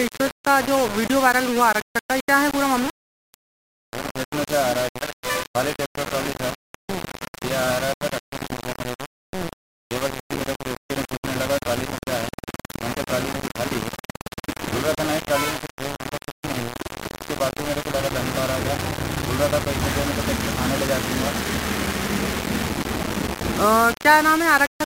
रिश्वत का जो वीडियो वायरल हुआ आरक्षक का क्या है पूरा मामला हम खेत में से आ रहा था खाली ट्रैक्टर ट्रॉली था हम्म। ये आ रहा था रास्ते में मिला मेरे को हम्म। जबरदस्ती मेरे को रोक के पूछने लगा ट्रॉली में क्या है मन का ट्राली मेरी खाली है बोल रहा था नहीं ट्राली में कुछ है मतलब कुछ नहीं है इसके बाद भी मेरे को डरा धमका रहा था बोल रहा था पैसे देने तो टैक्सी थाने ले जा दूंगा क्या नाम है आरक्षक